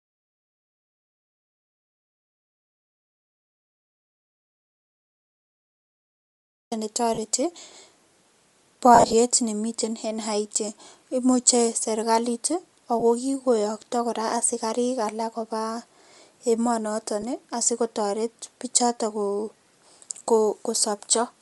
ne toreti boryet ne miten en Haiti. Imuche serikalit, akokikoyokto kora asikarik alak kobaa emoo notok, asikotoret bichotok kosobcho